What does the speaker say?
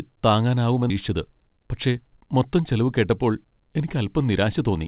താങ്ങാനാവുമെന്നാണ് പ്രതീക്ഷിച്ചത്, പക്ഷേ മൊത്തം ചെലവ് കേട്ടപ്പോൾ എനിക്ക് അൽപ്പം നിരാശ തോന്നി.